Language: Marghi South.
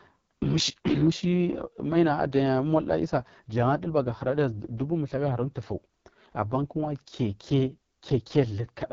mishi marna adaya mulda isa jan adulba ga hurda adu chibu mutha aga haru muthu keke thu